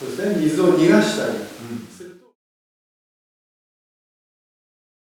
うですね水を逃がしたりすると楽には泳げるんですけど、うんうん、でも速くはないんですよそ